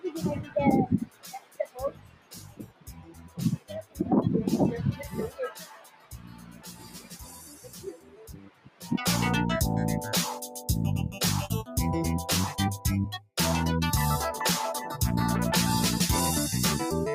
you can maybe